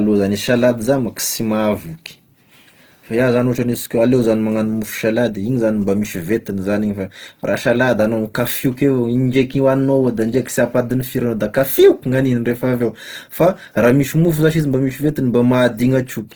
aloha zany i salady zany manko sy mahavoky fa iah zany ohatra hanesika hoe aleo zany magnano mofo salady igny zany mba misy ventiny zany igny, fa raha salady anao kafioky avao indraiky hoagnignao, da indraiky sy ampatigne sira da kafioky gn'an'igny refa aveo, fa raha misy mofo zash izy mba misy ventiny mba mahadigny a troky.